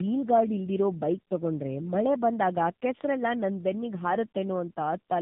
wheel guard ಇಲ್ದಿರೋ bike ತಗೊಂಡ್ರೆ ಮಳೆ ಬಂದಾಗ ಕೆಸ್ರೆಲ್ಲ ನನ್ ಬೆನ್ನಿಗ್ ಹಾರತ್ತೇನೋ ಅಂತ